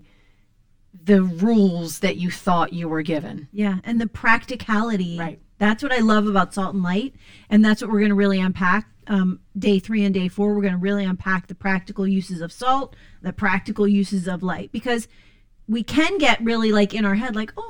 the rules that you thought you were given. Yeah, and the practicality. Right. That's what I love about Salt and Light, and that's what we're going to really unpack. Um, day three and day four, we're going to really unpack the practical uses of salt, the practical uses of light, because we can get really like in our head like oh